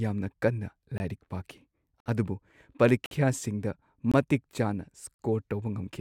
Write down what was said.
ꯌꯥꯝꯅ ꯀꯟꯅ ꯂꯥꯏꯔꯤꯛ ꯄꯥꯈꯤ ꯑꯗꯨꯕꯨ ꯄꯔꯤꯈ꯭ꯌꯥꯁꯤꯡꯗ ꯃꯇꯤꯛꯆꯥꯅ ꯁ꯭ꯀꯣꯔ ꯇꯧꯕ ꯉꯝꯈꯤꯗꯦ꯫